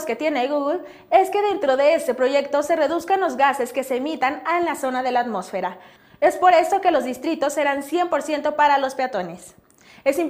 que tiene Google es que dentro de ese proyecto se reduzcan los gases que se emitan en la zona de la atmósfera. Es por eso que los distritos serán 100% para los peatones. Es